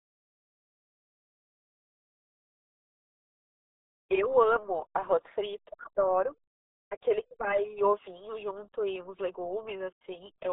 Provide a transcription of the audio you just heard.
eu amo arroz frito, adoro. Aquele que vai ovinho junto e uns legumes, assim, eu